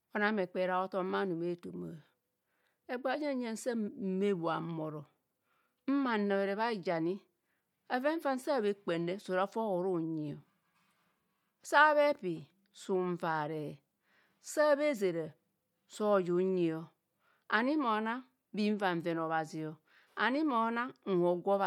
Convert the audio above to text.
onang bhekpere. A hothom bhanum ethomn. Egree ajen jasa bhe bhoa. Moro mma nabhere bha- hijan. Bhofen fa nsa bhekpan nre. So ora fo so unvane, sa. Bhe zera sa oya anyi o ani aoro onang bbi- nva nvene. Obhazi, ani mor anang nho gwa